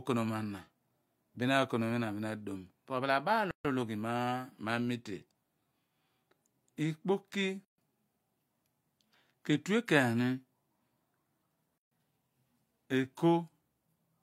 bin ma konom inna bin na adum po phalabal ologhi ma ru ikpoki ketue ni so eko